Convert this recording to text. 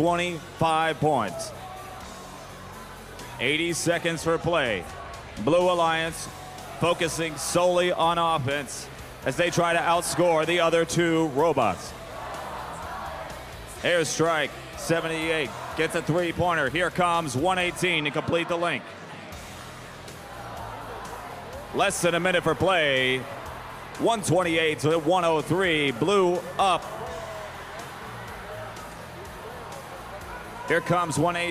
25 points. 80 seconds for play. Blue Alliance focusing solely on offense as they try to outscore the other two robots. Airstrike 78 gets a three-pointer. Here comes 118 to complete the link. Less than a minute for play. 128 to 103, blue up. Here comes